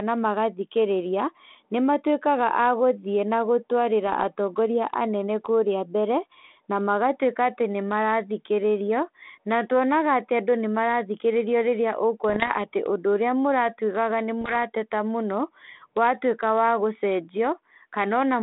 namagathikĩrĩria, nĩmatuĩkaga a gũthiĩ nagũtwarĩra atongoria anene kũrĩa mbere, namagatuĩka atĩ nĩmarathikĩrĩrio, na tuonaga atĩ andũ nĩmarathikĩrĩrio rĩrĩa ũkuona atĩ ũndũ ũrĩa mũratuĩkaga nĩmũrateta mũno, watuĩka wa gũcenjio, kana ona